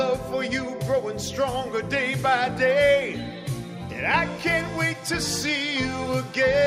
love for you growing stronger day by day. And I can't wait to see you